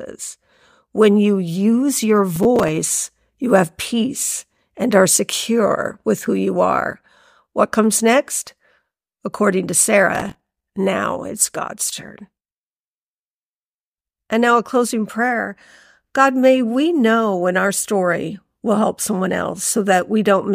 When you use your voice, you have peace and are secure with who you are. What comes next? According to Sarah, now it's God's turn. And now a closing prayer. God, may we know when our story will help someone else so that we don't